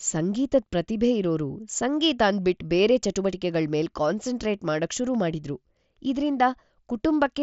ಸಂಗೀತದ್ ಪ್ರತಿಭೆ ಇರೋರು ಸಂಗೀತನ್ ಬಿಟ್ ಬೇರೆ ಚಟುವಟಿಕೆಗಳ್ ಮೇಲ್ ಕಾನ್ಸನ್ಟ್ರೇಟ್ ಮಾಡಕ್ ಶುರು ಮಾಡಿದ್ರು, ಇದ್ರಿಂದ ಕುಟುಂಬಕ್ಕೆ